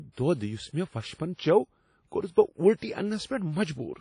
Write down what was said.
دۄد یَس مےٚ وشفن چیوٚو کوٚرُس بہٕ وُلٹی اننس پیٹھ مجبور